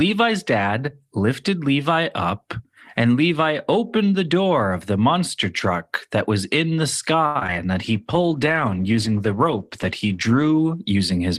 Levi's dad lifted Levi up and Levi opened the door of the monster truck that was in the sky and that he pulled down using the rope that he drew using his